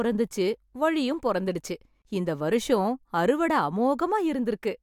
பிறந்துச்சு வழியும் பொறந்திடுச்சு இந்த வருஷம் அறுவட அமோகமா இருந்திருக்கு